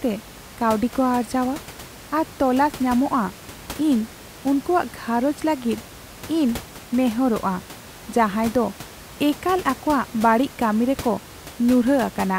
ᱠᱟᱹᱣᱰᱤ ᱠᱚ ᱟᱨᱡᱟᱣᱟ ᱟᱨ ᱛᱚᱞᱟᱥ ᱧᱟᱢᱚᱜᱼᱟ, ᱤᱧ ᱩᱱᱠᱩᱣᱟᱜ ᱜᱷᱟᱸᱨᱚᱡᱽ ᱞᱟᱹᱜᱤᱫ ᱤᱧ ᱱᱮᱦᱚᱨᱚᱜᱼᱟ ᱡᱟᱦᱟᱭ ᱫᱚ ᱮᱠᱟᱞ ᱟᱠᱚᱣᱟᱜ ᱵᱟᱹᱲᱤᱡ ᱠᱟᱹᱢᱤᱨᱮᱠᱚ ᱧᱩᱨᱦᱟᱹ ᱟᱠᱟᱱᱟ